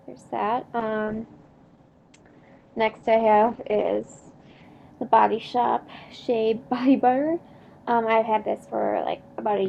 there's that. Um, next I have is the Body Shop Shea Body Butter. Um, I've had this for like about a